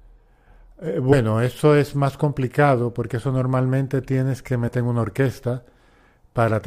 Eh, bueno, eso es más complicado porque eso normalmente tienes que meterte en una orquesta para